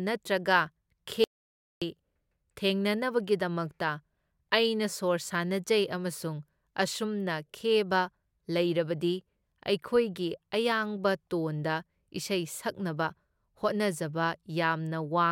ꯅꯠꯇ꯭ꯔꯒ ꯈꯦꯕ ꯊꯦꯡꯅꯅꯕꯒꯤꯗꯃꯛꯇ ꯑꯩꯅ ꯁꯣꯔ ꯁꯥꯟꯅꯖꯩ ꯑꯃꯁꯨꯡ ꯑꯁꯨꯝꯅ ꯈꯦꯕ ꯂꯩꯔꯕꯗꯤ ꯑꯩꯈꯣꯏꯒꯤ ꯑꯌꯥꯡꯕ ꯇꯣꯟꯗ ꯏꯁꯩ ꯁꯛꯅꯕ ꯍꯣꯠꯅꯖꯕ, ꯌꯥꯝꯅ